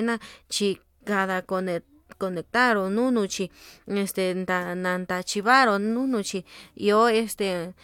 chikada conetaru nunu chí este nan ndachivaru nunu chí iho este